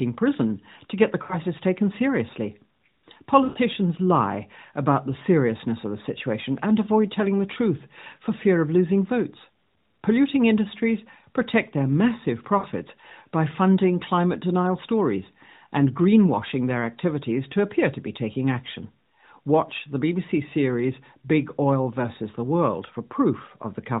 prison to get the crisis taken seriously. Politicians lie about the seriousness of the situation and avoid telling the truth for fear of losing votes. Polluting industries protect their massive profits by funding climate denial stories and greenwashing their activities to appear to be taking action. Watch the BBC series Big Oil versus the World for proof of the cover